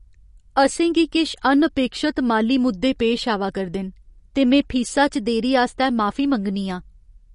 असें गी किश अनअपेक्षत माली मुद्दें पेश आवा करदे न ते में फीसा च देरी आस्तै माफी मंग्गनी आं ।